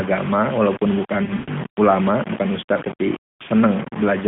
agama, walaupun bukan ulama, bukan ustadz, tapi senang belajar